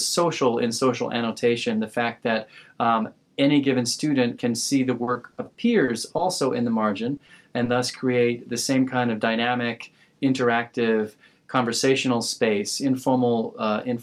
social in social annotation, the fact that um, any given student can see the work of peers also in the margin and thus create the same kind of dynamic, interactive, conversational space, informal uh,